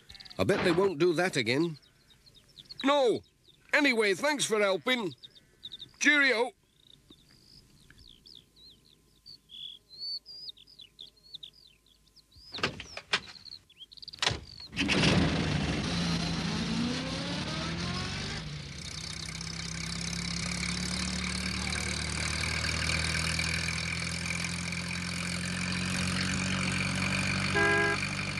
I bet they won't do that again. No. Anyway, thanks for helping. Cheerio.